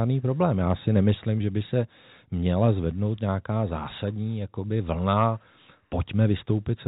žádný problém. Já si nemyslím, že by se měla zvednout nějaká zásadní jakoby vlna, pojďme vystoupit z